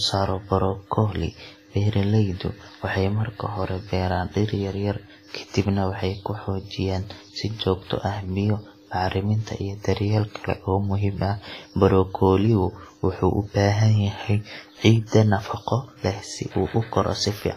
bargoli baralaydu waxay marka hori ku baran dir yar kadhib, waxau ku hojiyan sii jogta ah biyo carin iyoh daryalka oo muhiimka ah baragoliyoh, wuxuu ubahan yahay cidaa nafiqo sii u ugorah sii fican